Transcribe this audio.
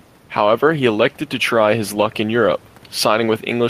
However, he elected to try his luck in Europe, signing with English